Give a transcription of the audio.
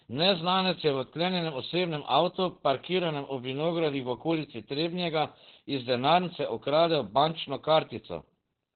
Neznanec je v odklenjenem osebnem avtu, parkiranem ob vinogradih v okolici Trebnjega, iz denarnice ukradel bančno kartico.